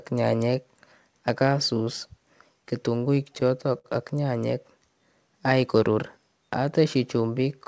ak nyanyek ak asuus kitunguik choton ak nyanyek agai koruur, otesyii chumbiik